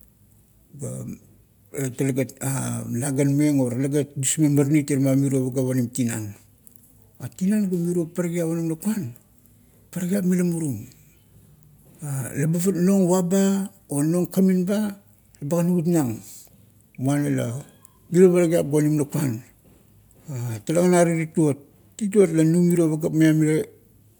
ga talegat nagameng o talegat dusmeng maranit irama miro pagap onim tinan. Tinan ga, mirio parakiap onim lakuan, parakiap mila murum. Leba nong ua ba, o nong kamin ba eba gan ut nang. Muana la, mirio parakiap ga onim lakuan. Talegan are tituot, tituot la num mirio pagap maiam miro